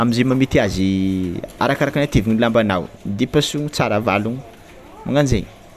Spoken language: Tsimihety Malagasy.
amze mahamety azy arakakaraka ny hatevin'ny lambanao de pasohigny tsara avalogny magnanjegny.